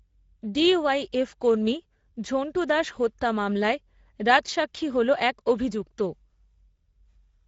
D YF কর্মী ঝণ্টু দাস হত্যা মামলায় রাজসাক্ষী হল এক অভিযুক্ত